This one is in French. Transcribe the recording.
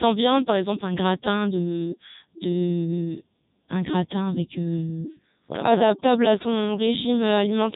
sans viande par exemple un gratin de de un gratin avec euh, Adaptable à ton régime euh, alimentaire.